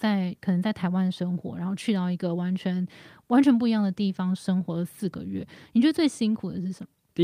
在可能在台湾生活，然后去到一个完全完全不一样的地方生活了四个月，你觉得最辛苦的是什么？第